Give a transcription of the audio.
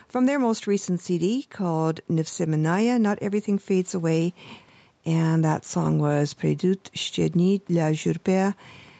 from their most recent CD called Nivseminaya, Not Everything Fades Away. And that song was Predut Shtedni La Jurbe,